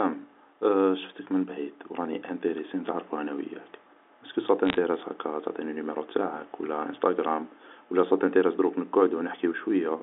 شفتك من بعيد و راني انتيريسي نتعرفو انا و ياك ايسكو سا تانتيراس تعطيني هاكا نيميرو تاعك و لا انستغرام و لا ساتانتيراس نقعدو شوي